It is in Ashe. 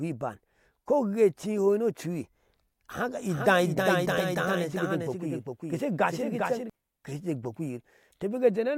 eban ko kee chi ihoi nochui idaa idaa ha nai ke shige awocuyir, intee bike jene